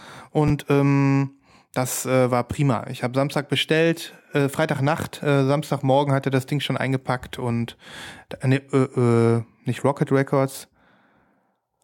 und ähm, das äh, war prima. Ich habe Samstag bestellt, äh, Freitagnacht, äh, Samstagmorgen hatte das Ding schon eingepackt und ne, äh, äh, nicht Rocket Records,